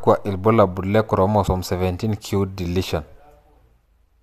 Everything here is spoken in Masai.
ibulabul le Chromosome 17q deletion?